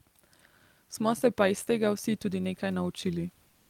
Smo se pa iz tega vsi tudi nekaj naučili.